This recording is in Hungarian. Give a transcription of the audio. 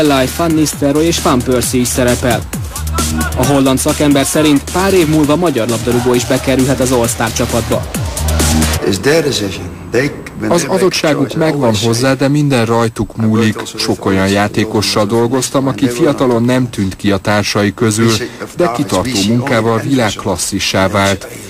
Van Nistelrooy és Van Persie is szerepel. A holland szakember szerint pár év múlva magyar labdarúgó is bekerülhet az All-Star csapatba. Az adottságuk megvan hozzá, de minden rajtuk múlik. Sok olyan játékossal dolgoztam, aki fiatalon nem tűnt ki a társai közül, de kitartó munkával világklasszissá vált.